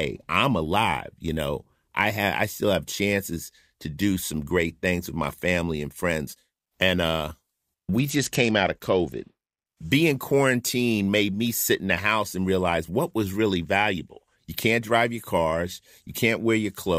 hey, I'm alive. You know, I have I still have chances to do some great things with my family and friends. And uh we just came out of COVID. Being quarantined made me sit in the house and realize what was really valuable. You can't drive your cars. You can't wear your